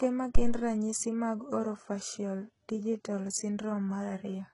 magin ranyisi mag Orofaciodigital syndrome mar ariyo